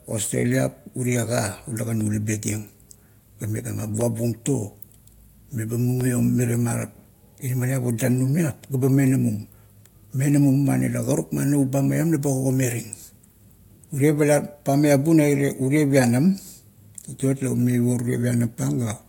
australiap, urie ka ulakanu la betieng; ga megama, buabum to, meba mumaiong mirie marap inaminip o danunumiap gaba menamun, menamum, muana la karuk ma navup ba maiam leba kagomering. Urie, palar pamaiabu na urie pianam, titot la, meivo urie pianam pang, ga